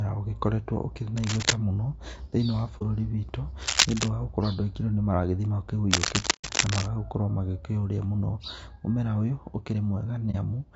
ũgĩkoretwo ũrĩ na igweta mũno thĩinĩ wa bũrũri witũ, nĩũndũ wa gũkorwo andũ aingĩ nĩmarathie maũiyũkĩtie na magakorwo makĩũrĩa mũno. Mũmera ũyũ ũkĩrĩ mwega nĩ amu